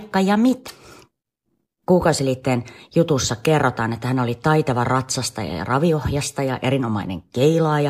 vaikka ja mitä. Kuukausiliitteen jutussa kerrotaan, että hän oli taitava ratsastaja ja raviohjastaja, erinomainen keilaaja,